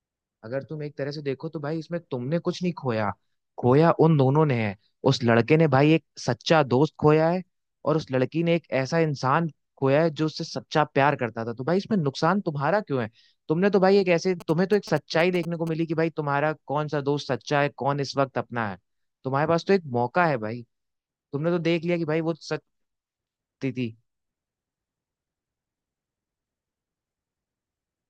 अगर तुम एक तरह से देखो तो भाई इसमें तुमने कुछ नहीं खोया खोया उन दोनों ने है उस लड़के ने भाई एक सच्चा दोस्त खोया है और उस लड़की ने एक ऐसा इंसान खोया है जो उससे सच्चा प्यार करता था तो भाई इसमें नुकसान तुम्हारा क्यों है तुमने तो भाई एक ऐसे तुम्हें तो एक सच्चाई देखने को मिली कि भाई तुम्हारा कौन सा दोस्त सच्चा है कौन इस वक्त अपना है तुम्हारे पास तो एक मौका है भाई तुमने तो देख लिया कि भाई वो सच्ची थी